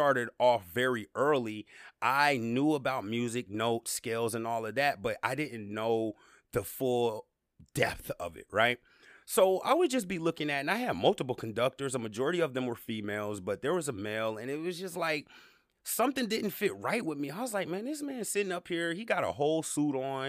started off very early, I knew about music, notes, scales, and all of that, but I didn't know the full depth of it, right? So I would just be looking at, and I had multiple conductors. A majority of them were females, but there was a male, and it was just like, something didn't fit right with me. I was like, man, this man sitting up here, he got a whole suit on.